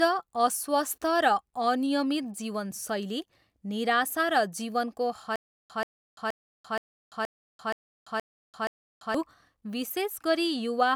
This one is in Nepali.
अस्वस्थ र अनियमित जीवनशैली, निराशा र जीवनको हरेक विशेष गरी